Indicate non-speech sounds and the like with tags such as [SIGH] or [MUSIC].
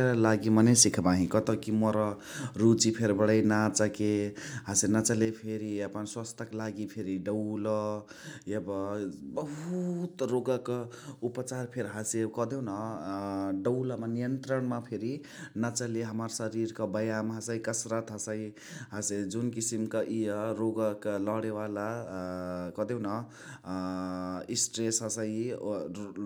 लागि मने सिखबाही । कतउ कि मोर रुची फेरी बडइ नाचके । हसे नाचले फेरी यापन स्वास्थ्यक लागि फेरी डउल । यब बहुत रोगक उपचार फेरी हसे कदेहू न [HESITATION] डउल नियन्त्रणमा फेरी नाचले हमार शरीरक व्यायाम हसइ, कसरत हसइ । हसे जुन किसिमक इय रोगक लडेवाला [HESITATION] कदेहू न [HESITATION] स्ट्रेन्थ हसइ